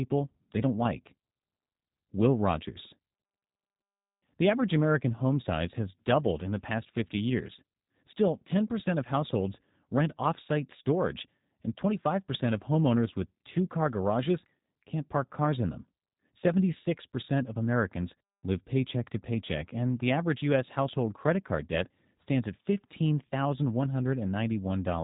people they don't like. Will Rogers. The average American home size has doubled in the past 50 years. Still, 10% of households rent off-site storage, and 25% of homeowners with two-car garages can't park cars in them. 76% of Americans live paycheck to paycheck, and the average U.S. household credit card debt stands at $15,191.